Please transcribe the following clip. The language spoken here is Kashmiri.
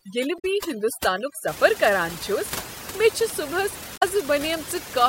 ییٚلہ ہنٛدستانک سفر کران چھس، مےٚ چھ صبحس تازٕ بنیمژ